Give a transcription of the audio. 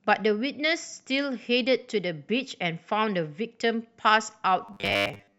but the witness still headed to the beach and found the victim passed out there